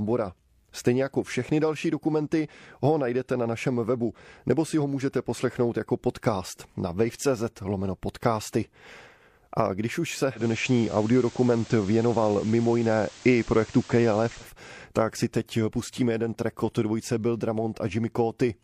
Lambora. Stejně jako všechny další dokumenty ho najdete na našem webu, nebo si ho můžete poslechnout jako podcast na wave.cz lomeno podcasty. A když už se dnešní audiodokument věnoval mimo jiné i projektu KLF, tak si teď pustíme jeden track od dvojice Bill Dramont a Jimmy Coty.